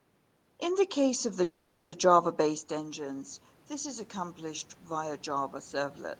In the case of the Java-based engines this is accomplished via Java servlets.